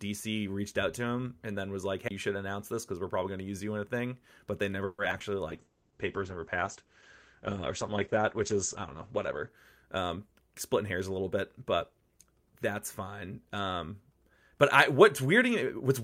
DC reached out to him and then was like, "Hey, you should announce this because we're probably going to use you in a thing," but they never actually like papers never passed uh, or something like that, which is I don't know, whatever. Um, splitting hairs a little bit, but that's fine. Um, but I what's weirding what's